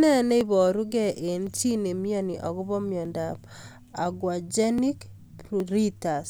nee neiparukei eng' chii neimianyi akopo miondop aquagenic pruritus